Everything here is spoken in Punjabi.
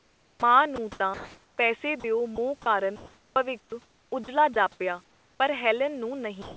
ਮਾਂ ਨੂੰ ਤਾਂ ਪੈਸੇ ਦਿਓ ਮੋਹ ਕਾਰਨ ਭਵਿੱਖ ਉਜਲਾ ਜਾਪਿਆ, ਪਰ ਹੈਲਨ ਨੂੰ ਨਹੀਂ.